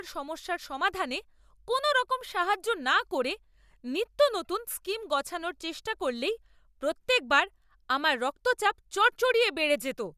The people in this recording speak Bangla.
সমস্যার সমাধানে কোনওরকম সাহায্য না করে নিত্যনতুন স্কিম গছানোর চেষ্টা করলেই প্রত্যেকবার আমার রক্তচাপ চড়চড়িয়ে বেড়ে যেত।